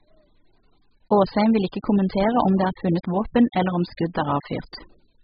Aasheim vil ikke kommentere om det er funnet våpen eller om skudd er avfyrt.